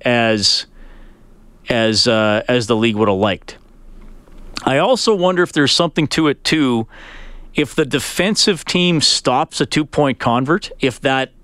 as as uh, as the league would have liked. I also wonder if there's something to it too. If the defensive team stops a two point convert, if that